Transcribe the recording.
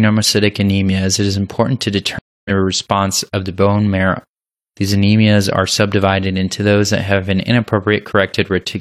normocytic anemias, it is important to determine the response of the bone marrow. These anemias are subdivided into those that have an inappropriate corrected